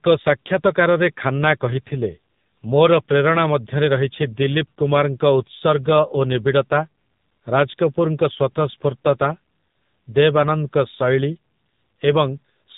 ସାକ୍ଷାତକାରରେ ଖାନ୍ନା କହିଥିଲେ, "ମୋର ପ୍ରେରଣା ମଧ୍ୟରେ ରହିଛି ଦିଲୀପ୍ କୁମାର୍‌ଙ୍କ ଉତ୍ସର୍ଗ ଓ ନିବିଡ଼ତା, ରାଜ୍ କପୁରଙ୍କ ସ୍ଵତଃସ୍ଫୂର୍ତ୍ତତା, ଦେବ୍ ଆନନ୍ଦଙ୍କ ଶୈଳୀ ଏବଂ